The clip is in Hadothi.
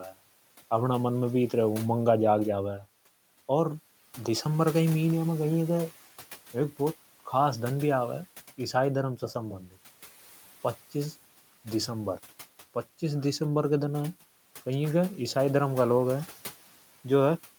है । अपना मन मे कई है की उमंगा जाग जावे। अर कई है की दिसंबर का ही मिन्या मे ही ईसाई धर्म से संबंधित एक खास दन भी आवे। पच्चीस दिसंबर पच्चीस दिसंबर के दन ईसाई धर्म का लोग जो है